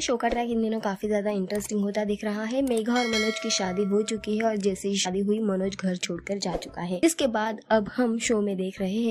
show का track इन दिनों काफी ज्यादा इंटरेस्टिंग होता दिख रहा है मेघा और मनोज की शादी हो चुकी है और जैसे ही शादी हुई मनोज घर छोड़कर जा चुका है इसके बाद अब हम शो में देख रहे हैं